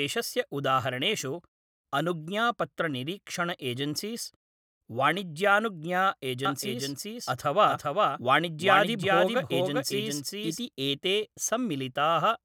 उदाहरणेषु, अनुज्ञापत्रनिरीक्षण एजन्सीस्, वाणिज्यानुज्ञा एजन्सीस् अथवा वाणिज्याधिभोग एजन्सीस् इति एते सम्मिलिताः